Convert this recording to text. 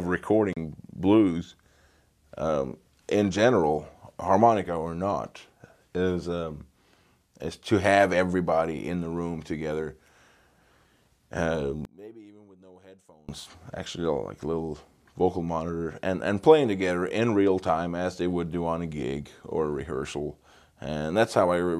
recording blues, um, in general, harmonica or not, is um, is to have everybody in the room together. Uh, maybe even with no headphones. Actually, like little vocal monitor and, and playing together in real time as they would do on a gig or a rehearsal. And that's how I re